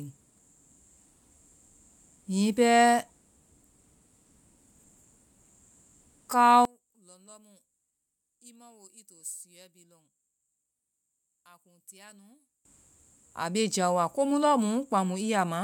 Hiŋi pɛ kao lɔŋdɔ mu, ii ma wo ii to suuɛ bi lɔŋ, aa kuŋ tia nu. Aa be jao wa. Ko mu lɔ mu, kpaŋ mu ii ya ma,